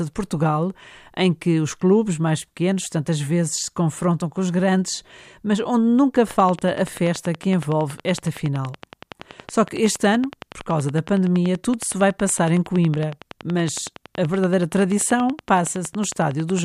de Portugal, em que os clubes mais pequenos tantas vezes se confrontam com os grandes, mas onde nunca falta a festa que envolve esta final. Só que este ano, por causa da pandemia, tudo se vai passar em Coimbra, mas a verdadeira tradição passa-se no estádio do